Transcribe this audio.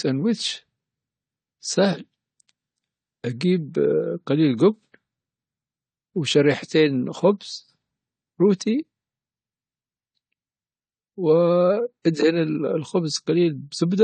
سندويتش؟ سهل، أجيب قليل جبن وشرحتين خبز روتي وإدهن الخبز قليل بزبدة